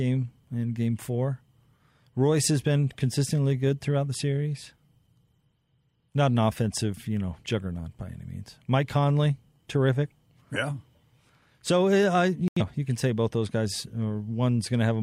game in Game Four. Royce has been consistently good throughout the series. Not an offensive, you know, juggernaut by any means. Mike Conley, terrific. Yeah. So uh, I, you know, you can say both those guys. Or one's going to have a